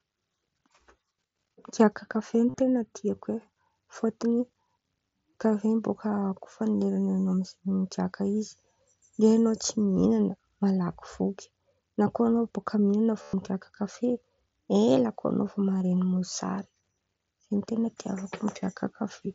Migiaka kafe ten̈a tiako e fôtiny karàha in̈y bôka koa fa leran̈y an̈ao migiaka izy ndre an̈ao tsy mihin̈ana malaky voky na koa an̈ao bôka mihin̈ana migiaka kafe ela koa an̈ao vô maren̈y mosary zay ten̈a itiavako migiaka kafe,